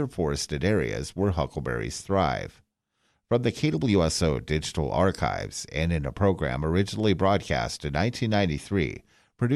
forested areas where huckleberries thrive. From the KWSO Digital Archives and in a program originally broadcast in 1993,